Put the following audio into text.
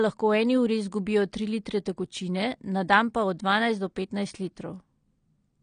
lahko v eni uri izgubijo tri litre tekočine, na dan pa od dvanajst do petnajst litrov.